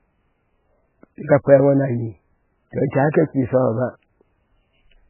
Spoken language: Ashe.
nika kpea aŋwuna nyin tɔ intee haŋke kpii ishohoba